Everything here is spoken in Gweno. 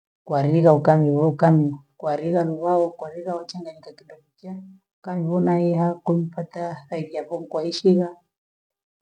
kwa lile ukamiu ukami, kwa lila mlao, kwa lila mchanganyika kindokichaa, kani we naye hakumpataa haliakuwa mkwaheshima,